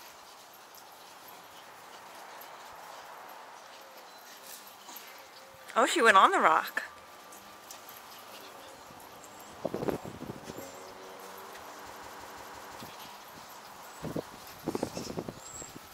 oh, she went on the rock.